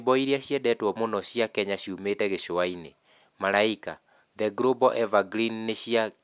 iria ciendetwo mũno cia Kenya ciumĩte gĩcũa-inĩ:Malaika, the global evergreen nĩ cia